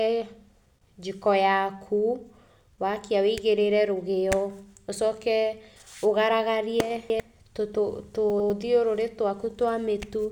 njiko yaku, wakia wĩigĩrĩre rũgĩo ũcoke ũgaragarie tũthiũrũrĩ twaku twa mĩtu.